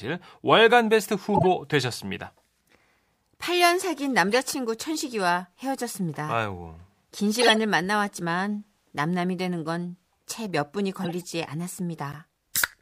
월간 베스트 후보 되셨습니다. 8년 사귄 남자친구 천식이와 헤어졌습니다. 아이고. 긴 시간을 만나왔지만 남남이 되는 건 채 몇 분이 걸리지 않았습니다.